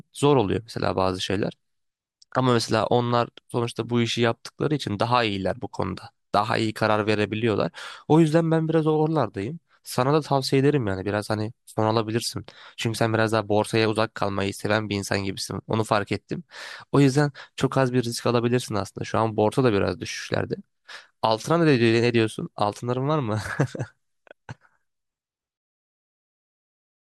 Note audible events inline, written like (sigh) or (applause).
zor oluyor mesela bazı şeyler. Ama mesela onlar sonuçta bu işi yaptıkları için daha iyiler bu konuda. Daha iyi karar verebiliyorlar. O yüzden ben biraz oralardayım. Sana da tavsiye ederim yani biraz hani son alabilirsin. Çünkü sen biraz daha borsaya uzak kalmayı seven bir insan gibisin. Onu fark ettim. O yüzden çok az bir risk alabilirsin aslında. Şu an borsa da biraz düşüşlerde. Altına ne, diyor- ne diyorsun? Altınların var mı? (laughs)